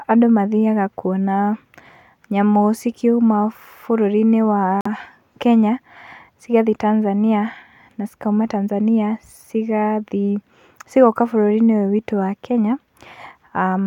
andũ mathiaga kuona nyamũ cikiuma bũrũri-inĩ wa Kenya cigathiĩ Tanzania, na cikauma Tanzania cigathiĩ, cigoka bũrũri-inĩ ũyũ witũ wa Kenya, aah